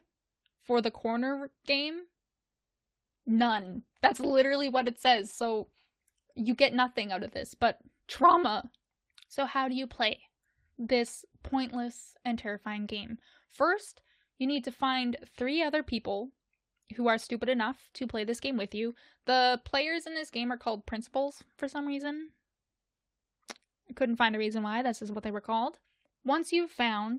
for the corner game, none. That's literally what it says. So you get nothing out of this but trauma. So, how do you play this pointless and terrifying game? First, you need to find three other people who are stupid enough to play this game with you. The players in this game are called principals for some reason. I couldn't find a reason why, This is what they were called. Once you've found